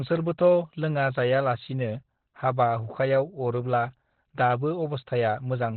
नोंसोरबोथ लोंङा जाया लासिनो हाबा हुखायाव अरोब्ला दाबो अबस्थाया मोजां